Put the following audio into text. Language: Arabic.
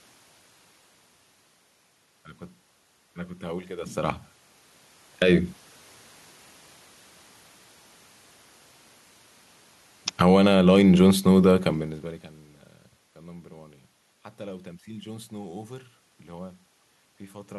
انا كنت انا كنت هقول كده الصراحه ايوه هو انا لاين جون سنو ده كان بالنسبه لي كان آه، كان نمبر 1 يعني حتى لو تمثيل جون سنو اوفر اللي هو في فتره